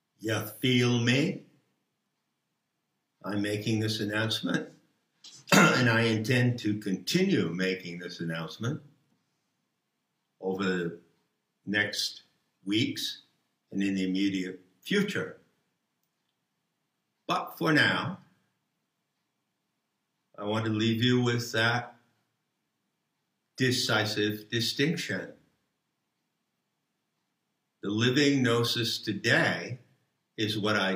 You feel me? I'm making this announcement, and I intend to continue making this announcement over the next weeks and in the immediate future. But for now, I want to leave you with that decisive distinction. The living gnosis today is what I